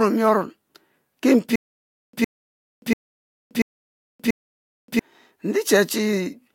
miou ki mpie nriche chi